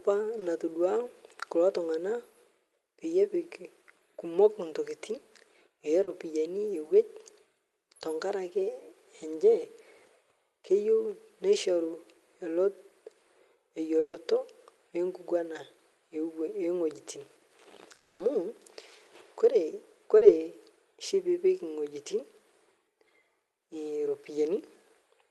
apa enatoduo kulo tung'ana lee epik eropiani ewueji tenkaraki enye keyieu nishoru eyioloti enkiguana oo wuejitin amu ore oshi lee epik ewuejitin eropiani